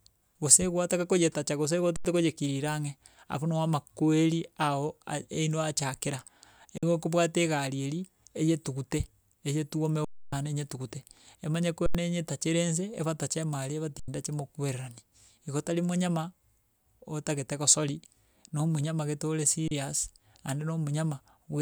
gose gwataka koyetacha gose gwataete konyeikera ang'e abu noo amakweri ago a- eino achakera egokobwata egari eria, eyetugute enyetwome sana enyetugute, emanye koenda enyetachere nse ebatache ime arie ebatindache mokwererani. igo tari monyama otagete gosori na omonyama gete ore serious, aende na omonyama